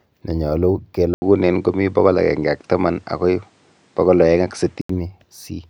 nenyolu kelogunen komi 110 bokoi 260c.